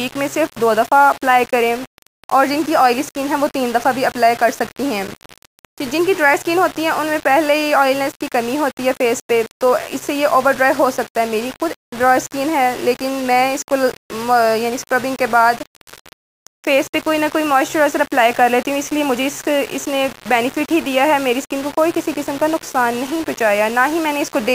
week में सिर्फ दो दफ़ा अप्लाई करें और जिनकी ऑयली स्किन है वो तीन दफ़ा भी अप्लाई कर सकती हैं कि जिनकी ड्राई स्किन होती है उनमें पहले ही ऑयलनेस की कमी होती है फेस पे तो इससे ये ओवर ड्राई हो सकता है मेरी खुद ड्राई स्किन है लेकिन मैं इसको यानी स्क्रबिंग के बाद फेस पे कोई ना कोई मॉइस्चराइज़र अप्लाई कर लेती हूँ इसलिए मुझे इस इसने बेनिफिट ही दिया है मेरी स्किन को कोई किसी किस्म का नुकसान नहीं पहुँचाया ना ही मैंने इसको